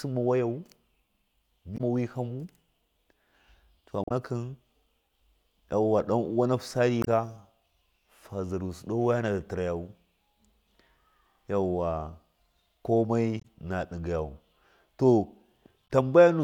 wayau mi wi haman to amma coonakɨn dan, uwana saryika fazaru ɗo wag ana tatirau yauwa kamai na ɗigagou to bambaga